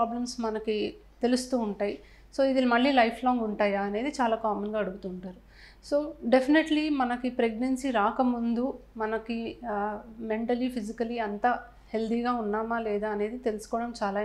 problems మనకి తెలుస్తూ ఉంటాయి సో ఇది మళ్ళీ లైఫ్ లాంగ్ ఉంటాయా అనేది చాలా కామన్గా అడుగుతుంటారు సో డెఫినెట్లీ మనకి ప్రెగ్నెన్సీ రాకముందు మనకి మెంటలీ ఫిజికలీ అంతా హెల్దీగా ఉన్నామా లేదా అనేది తెలుసుకోవడం చాలా